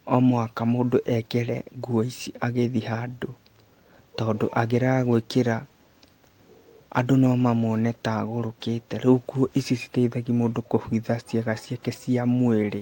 mũhaka mũndũ ekĩre ngũo ici agĩthiĩ handũ, tondũ angĩrega gũĩkĩra andũ no mamwone ta agurũkĩte. Rĩu ngũo ici citeithagia mũndũ kũhitha ciĩga ciake cia mwĩrĩ.